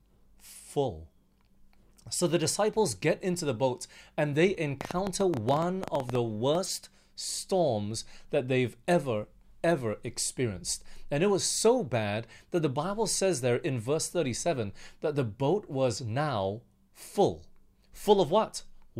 Full. So the disciples get into the boat and they encounter one of the worst storms that they've ever ever experienced. And it was so bad that the Bible says there in verse 37 that the boat was now full. Full of what?